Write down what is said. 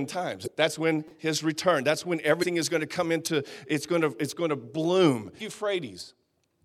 times that's when his return that's when everything is going to come into it's going to it's going to bloom euphrates